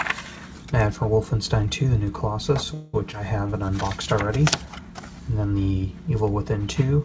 And for Wolfenstein 2, The New Colossus, which I have and unboxed already. And then the Evil Within 2,